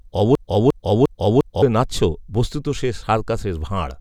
তুলে নাচছ, বস্তুত সে সার্কাসের ভাঁড়